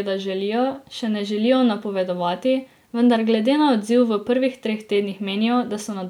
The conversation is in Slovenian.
želijo, še ne želijo napovedovati, vendar glede na odziv v prvih treh tednih menijo, da so na